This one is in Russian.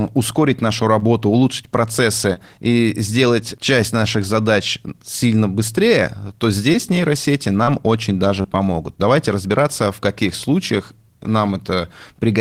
ускорить нашу работу, улучшить процессы и сделать часть наших задач сильно быстрее, то здесь нейросети нам очень даже помогут. Давайте разбираться, в каких случаях нам это